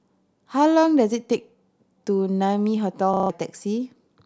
how long does it take to Naumi Hotel taxi